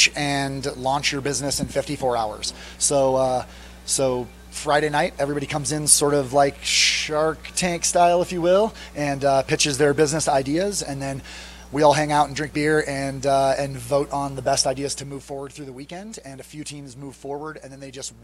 and launch your business in 54 hours. So, uh, so Friday night, everybody comes in sort of like Shark Tank style, if you will, and uh, pitches their business ideas. And then we all hang out and drink beer and uh, and vote on the best ideas to move forward through the weekend. And a few teams move forward, and then they just